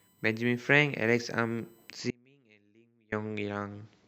Benjamin Frank Alex Ziming Yong Liang